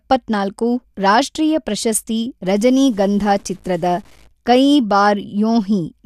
ಎಪ್ಪತ್ತ್ನಾಲ್ಕು ರಾಷ್ಟ್ರೀಯ ಪ್ರಶಸ್ತಿ ರಜನೀಗಂಧ ಚಿತ್ರದ ಕಯಿ ಬಾರ್ ಯೊಂಹಿ